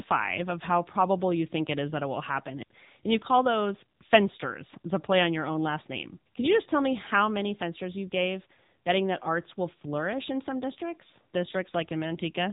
five, of how probable you think it is that it will happen. And you call those fensters. It's a play on your own last name. Can you just tell me how many fensters you gave, betting that arts will flourish in some districts? Districts like in Manteca?